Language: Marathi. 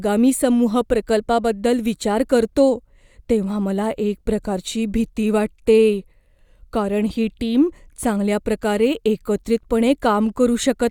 आगामी समूह प्रकल्पाबद्दल विचार करतो तेव्हा मला एक प्रकारची भीती वाटते, कारण ही टीम चांगल्या प्रकारे एकत्रितपणे काम करू शकत